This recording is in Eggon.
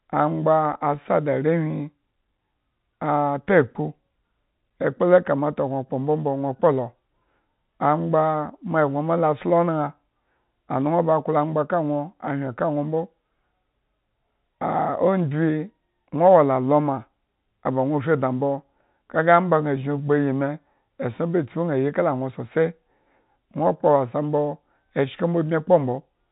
angba aja da arewhi a takpu, ekpla le kamata gno kpo mbo mbo nwo kpo lo. Angba moeggon ma la sla oñan, añon ba klo angba ka nwo ahyen ka nwo mbo, aa umgbibinwo wola alo ma aba nwo shri dna mbo kaga omba gna zhingbu ayi mi, esson ba tpu ña ayi kala nwo sosai, nwo kpo wasa mbo eshko mbobmi kpo mbo.